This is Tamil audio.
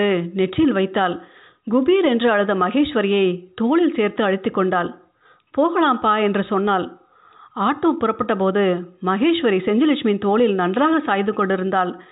நெற்றியில் வைத்தாள் குபீர் என்று அழுத மகேஸ்வரியை தோளில் சேர்த்து அழுத்திக் கொண்டாள் போகலாம்ப்பா என்று சொன்னாள் ஆட்டோ புறப்பட்ட போது மகேஸ்வரி செஞ்சுலட்சுமியின் தோளில் நன்றாக சாய்ந்து கொண்டிருந்தாள்